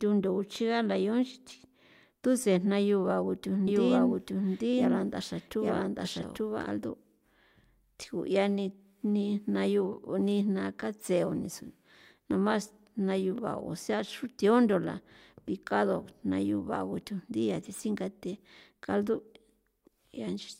thon ndo uchia la yon tunse jnayua o tujndi ya la ndaxra tuba xra caldo thjigu ya ni jnayu ni jna katse o nison nomas jnayua o sea xruthio ndhola picado jnayuba o gutujndhi ya thi singathe caldo ya nchi